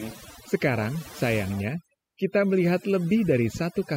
Sekarang, sayangnya, kita melihat lebih dari satu